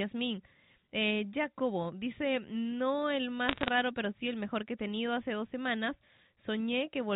Yasmín. Eh, Jacobo dice, no el más raro, pero sí el mejor que he tenido hace dos semanas. Soñé que